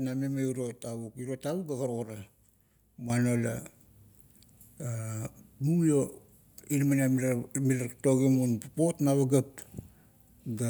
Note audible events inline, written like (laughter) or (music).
nameng me iro tavuk. Iro tavuk ga karukara, muana la, (hesitation) mumio inaminiap mila, mila taktogim un papot ma pagap, ga